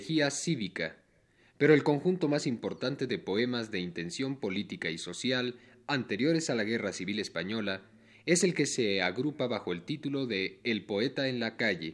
elegía cívica, pero el conjunto más importante de poemas de intención política y social anteriores a la Guerra Civil Española es el que se agrupa bajo el título de El poeta en la calle,